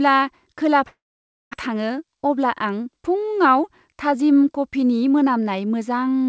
खोला थाङो, अब्ला आं फुंआव थाजिम कफिनि मोनामनाय मोजां